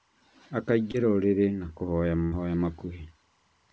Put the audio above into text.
Akaingĩra ũrĩrĩ na kũhoya mahoya makuhĩ